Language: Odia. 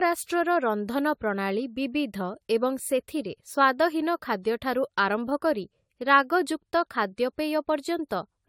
ମହାରାଷ୍ଟ୍ରର ରନ୍ଧନ ପ୍ରଣାଳୀ ବିବିଧ ଏବଂ ସେଥିରେ ସ୍ୱାଦହୀନ ଖାଦ୍ୟଠାରୁ ଆରମ୍ଭ କରି ରାଗଯୁକ୍ତ ଖାଦ୍ୟପେୟ ପର୍ଯ୍ୟନ୍ତ